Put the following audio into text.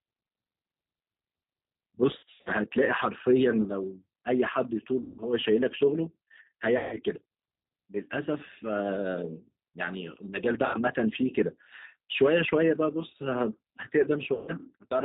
بص هتلاقي حرفيا لو اي حد يطول هو شايلك شغله هيعمل كده للاسف آه، يعني المجال ده عامه فيه كده شويه شويه بقى بص ه- هتقدم شويه هتعرف